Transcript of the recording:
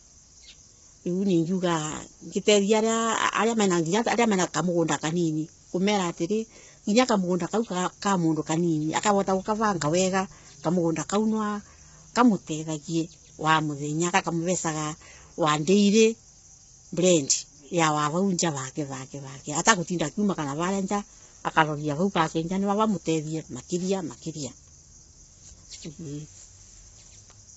riu ningeuga ngitethia nginya aria mena kamugundo kanini ningemera atiri nginya kaugunda kau ka nini akavuta gukavanga wega kamugunda kau nikamutethie wa muthenyaa gakamuvesaga daily bread yaw a vau gwake jaa atagutinda akiumagara nav au jaa vau jaa gwake nivamutethie makiria.